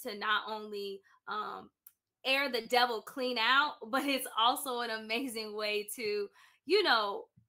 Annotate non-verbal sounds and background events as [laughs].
to not only um, air the devil clean out, [laughs] but it's also an amazing way to, you know,